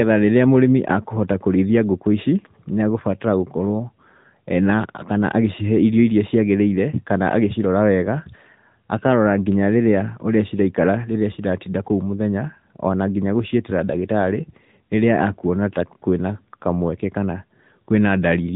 rĩrĩa mũrĩmi akũhota kũrĩithia ngũkũ ici, nĩ egũbatara gũkorwo ena irio irĩa ciagĩrĩire kana agĩcirora wega. Akarora nginya rĩrĩa ũrĩa ciraikara rĩrĩa ciratinda kũu mũthenya, ona gũciĩtĩra ndagĩtarĩ, rĩrĩa akuona ta kwĩna kamweke kana kwĩna dalili